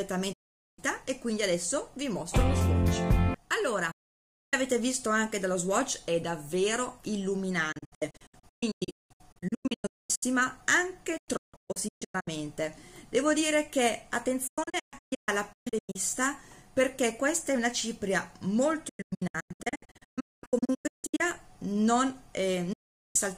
completamente finita e quindi adesso vi mostro lo swatch allora avete visto anche dallo swatch è davvero illuminante quindi luminosissima anche troppo sinceramente devo dire che attenzione a chi ha la pelle mista perché questa è una cipria molto illuminante ma comunque sia non, eh, fissa il